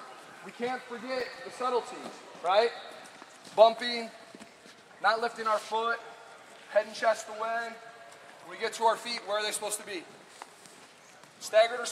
we can't forget the subtleties, right? Bumping, not lifting our foot, head and chest away. When we get to our feet, where are they supposed to be? Staggered or